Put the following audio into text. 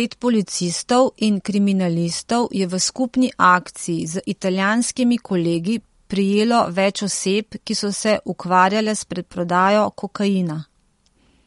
policistov in kriminalistov je v skupni akciji z italijanskimi kolegi prijelo več oseb, ki so se ukvarjale s preprodajo kokaina.